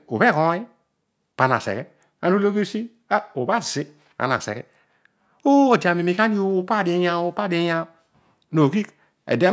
oobho eghoiy pana seghe ama uuele ughiisi heh obho asi pana seghe odi ami miin ghani opo adinyao